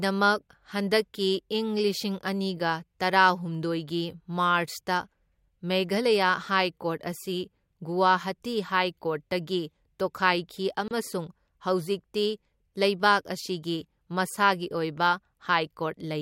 ꯑꯣꯏꯅꯃꯛ ꯍꯟꯗꯛꯀꯤ ꯢꯪ ꯂꯤꯁꯤꯡ ꯑꯅꯤꯒ ꯇꯔꯥꯍꯨꯝꯗꯣꯢꯒꯤ ꯃꯥꯔꯆꯇ ꯃꯦꯘꯥꯂꯌꯥ ꯍꯥꯏ ꯀꯣꯔꯠ ꯑꯁꯤ ꯒꯨꯋꯥꯍꯇꯤ ꯍꯥꯏ ꯀꯣꯔ꯭ꯠꯇꯒꯤ ꯇꯣꯈꯥꯏꯈꯤ ꯑꯃꯁꯨꯡ ꯍꯧꯖꯤꯛꯇꯤ ꯂꯩꯕꯥꯛ ꯑꯁꯤꯒꯤ ꯃꯁꯥꯒꯤ ꯑꯣꯏꯕ ꯍꯥꯏ ꯀꯣꯔꯠ